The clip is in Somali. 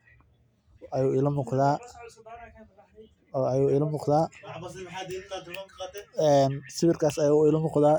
waxeey